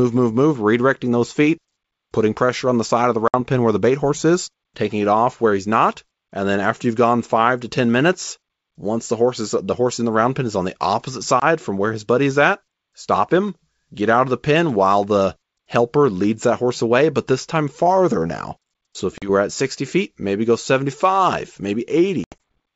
move, move, move, redirecting those feet, putting pressure on the side of the round pen where the bait horse is, taking it off where he's not. And then after you've gone five to 10 minutes, once the horse is, the horse in the round pen is on the opposite side from where his buddy is at, stop him, get out of the pen while the Helper leads that horse away, but this time farther now. So if were at 60 feet, maybe go 75, maybe 80.